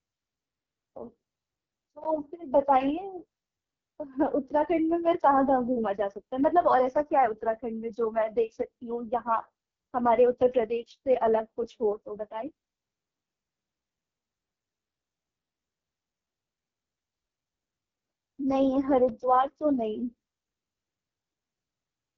ओ, तो फिर बताइए हाँ, उत्तराखंड में फिर कहाँ कहाँ घूमा जा सकता है मतलब और ऐसा क्या है उत्तराखंड में जो मैं देख सकती हूँ यहाँ हमारे उत्तर प्रदेश से अलग कुछ हो तो बताएं नहीं हरिद्वार तो नहीं